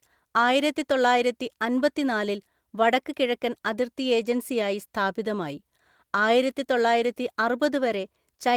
ആയിരത്തിതൊള്ളായിരത്തി അന്‍പത്തിനാലില്‍ വടക്ക് കിഴക്കൻ അതിർത്തി ഏജൻസിയായി സ്ഥാപിതമായി, ആയിരത്തിതൊള്ളായിരത്തിഅറുപതു വരെ